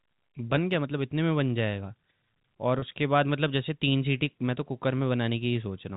बन गया मतलब इतने में बन जाएगा? और उसके बाद मतलब जैसे 3 सीटी मैं तो कुकर में बनाने की ही सोच रहा